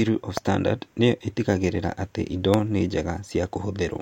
Bureau of Standards nĩyo ĩtigĩrĩra atĩ indo nĩ njega kũhũthĩrũo,